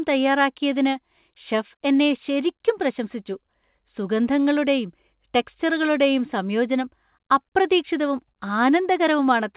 തയ്യാറാക്കിയതിന് chef എന്നെ ശരിക്കും പ്രശംസിച്ചു; സുഗന്ധങ്ങളുടെയും ടെക്സ്ചറുകളുടെയും സംയോജനം അപ്രതീക്ഷിതവും ആനന്ദകരവുമാണത്രേ.